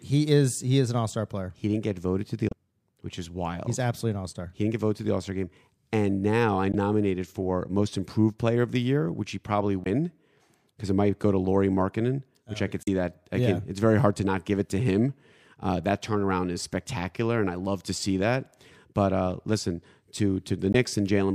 he is he is an all star player. He didn't get voted to the which is wild. He's absolutely an all star. He didn't get voted to the all star game. And now I nominated for Most Improved Player of the Year, which he probably won't win because it might go to Lauri Markkanen, which I uh, could see that. Again, yeah. it's very hard to not give it to him. Uh, that turnaround is spectacular, and I love to see that. But uh, listen, to, to the Knicks and Jalen